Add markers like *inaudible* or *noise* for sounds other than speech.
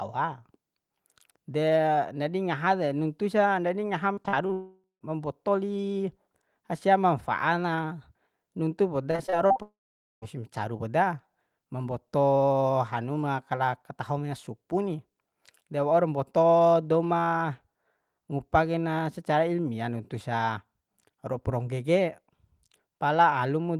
kahawa de ndadi ngaha de nuntusa ndadi ngaham caru ma mboto li *unintelligible* mamfa'a na nuntu poda sa ro'o si ma caru poda ma mboto hanuma kala katahon supu ni de waur mboto dou ma ngupa kaina secara ilmia nuntu sa ro'o prongge ke pala alumu